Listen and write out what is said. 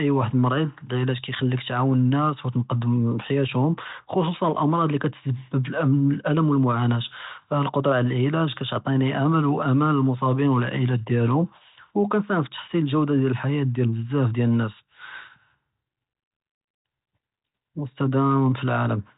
אִי וַחַד מְרִיד לְעִלַאג יְחַלִּיךְ תְּעַוֵּן נַאס תְּנַקֵּד חַיַאתְהוּם חֻסּוּסַן אַמְרַאד כַּתְסַבַּב אַלַם וְאֶלְמֻעַאנָה, אֶלְקֻדְרַה עַל אֶלְעִלַאג בַּאש תְּעְטִינִי אֱמֶל וְאַמָאל מֻצָּאבִין וְעַאִילַה דִּיַאלְהוּם כַּנְסַהֵם פִּי תַּחְסִין גּוּדַאת חַיַאת דִּיַאל בְּזַאף נַאס וְאֶסְתִידַאמָה פִּי עָלַם.